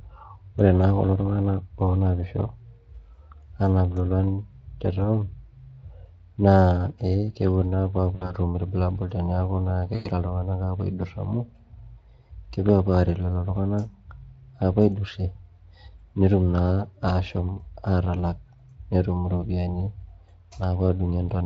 ore naa kulo tung'anak oonapisho aanap ilolan te town naa kepuo naa apuo aatum irbulabul teneeku naa kegira iltung'anak aapuo aidurr amu kepuo aapuo aaret lelo tung'anak apuo aidurrie nitum naa aashom aatalak pee etum irpopiyiani naapuo aadung'ie ntana